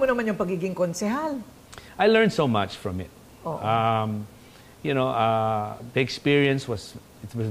mo naman yung pagiging konsehal? I learned so much from it. Oh. Um, you know, uh, the experience was it was